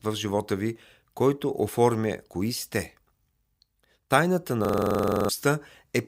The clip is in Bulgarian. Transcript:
в живота ви, който оформя кои сте. Тайната на плодовитостта е